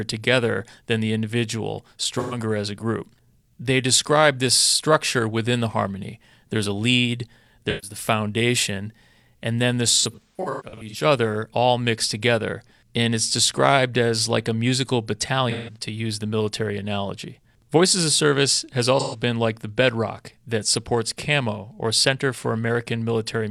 together than the individual, stronger as a group. They describe this structure within the harmony there's a lead, foundation, and then the support of each other all mixed together. And it's described as like a musical battalion, to use the military analogy. Voices of Service has also been like the bedrock that supports CAMO, or Center for American Military